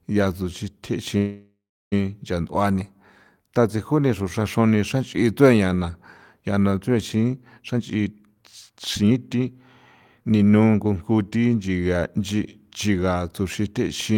ya tsuxi thjexi cha nt'uani tatsejuni xruxra xroni xanch'i tueya na ya na tsuexin xranch'i chin thi ninun ngu jngu thi nchi ya nchi chiga xruxre thexi